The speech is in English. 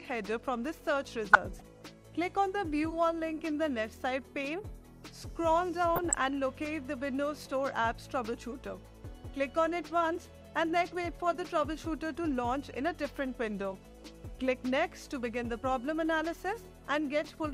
header from the search results. Click on the view all link in the left side pane, scroll down and locate the Windows Store Apps troubleshooter. Click on it once and then wait for the troubleshooter to launch in a different window. Click Next to begin the problem analysis and get full